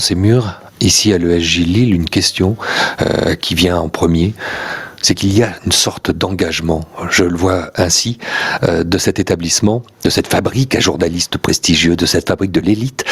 ces murs, ici à l'ESJ Lille, une question euh, qui vient en premier. C'est qu'il y a une sorte d'engagement, je le vois ainsi, euh, de cet établissement, de cette fabrique à journalistes prestigieux, de cette fabrique de l'élite,